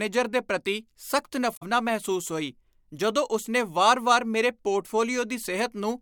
manager ਦੇ ਪ੍ਰਤੀ ਸਖ਼ਤ ਨਫ਼ਰਤ ਭਾਵਨਾ ਮਹਿਸੂਸ ਹੋਈ ਜਦੋਂ ਉਸਨੇ ਵਾਰ ਵਾਰ ਮੇਰੇ ਪੋਰਟਫੋਲੀਓ ਦੀ ਸਿਹਤ ਨੂੰ